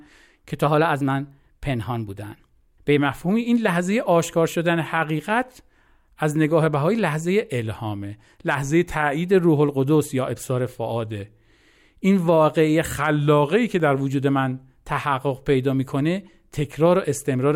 که تا حالا از من پنهان بودن به مفهومی این لحظه آشکار شدن حقیقت از نگاه بهایی لحظه الهامه لحظه تایید روح القدس یا ابصار فعاده این واقعی خلاقه که در وجود من تحقق پیدا میکنه تکرار و استمرار